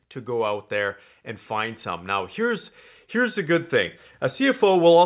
to go out there and find some. Now, here's here's a good thing a CFO will also